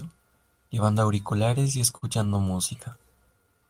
llevando auriculares y escuchando música.